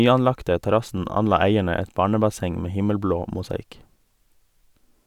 nyanlagte terrassen anla eierne et barnebasseng med himmelblå mosaikk.